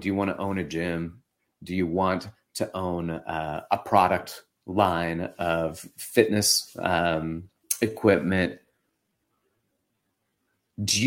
Do you want to own a gym? Do you want to own uh, a product line of fitness um, equipment? Do